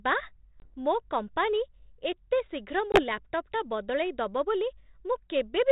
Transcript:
ବାଃ, ମୋ' କମ୍ପାନୀ ଏତେ ଶୀଘ୍ର ଲ୍ୟାପ୍‌ଟପ୍‌ଟା ବଦଳେଇଦବ ବୋଲି ମୁଁ କେବେବି